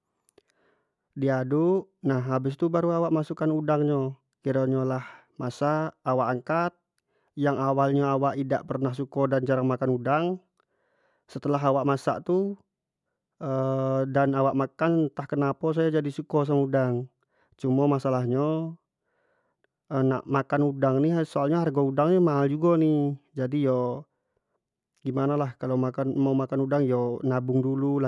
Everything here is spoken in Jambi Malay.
di aduk nah habis tu baru awak masuk kan udang nyo, kiro nyo lah masak awak angkat yang wal nyo awak dak pernah suko dan jarang makan udang setelah awak masak tu dan awak makan entah kenapo awak jadi suko makan udang, cuma masalah nyo nak makan udang ni soal nyo hargo udang ni mahal jugo ni di mano lah kalau nak makan udang ni nabung dulu.